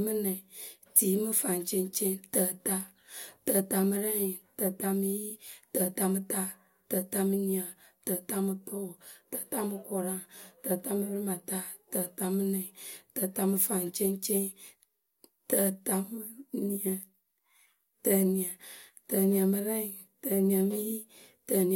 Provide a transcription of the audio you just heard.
mɨ nɛŋ, tiyi mɨ faŋceŋceŋ, tǝta, tǝta mɨ rɛŋ, tǝta mɨ yi, tǝta mɨ ta, tǝta, mɨ niǝ, tǝta mɨ tʊʊ, tǝta mɨ kʊraŋ, tǝta mɨ pǝrɩmata, tǝta mɨ nɛŋ, tǝta mɨ faŋceŋceŋ, tǝta mɨ niǝ, tǝniǝ, tǝniǝ mɨ rɛŋ, tǝniǝ mɨ rɛŋ, tǝniǝ